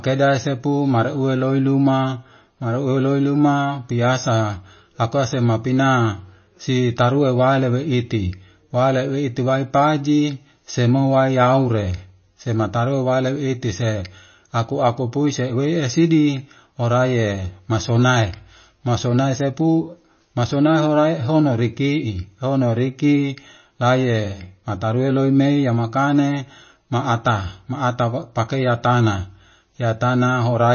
Makedae seppu, mauelouluma, mauelouluma piasa lakosemapina sitarue waeleweiti, waeleweiti waipaji semou waiyaure semataru waleitise, aku akupuse weiesidi oraie masonae, masonae seppu masonae horae honoriki'i, honoriki laie atarue loimei yamakane ma'ata, ma'ata wauppaukei yatana, yatana horai